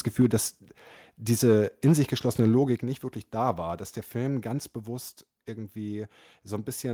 Gefühl, dass diese in sich geschlossene Logik nicht wirklich da war, dass der Film ganz bewusst irgendwie so ein bisschen